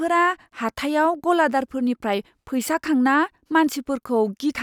हाथाइयाव गलादारफोरनिफ्राय फैसा खांना मानसिफोरखौ गिखांनाय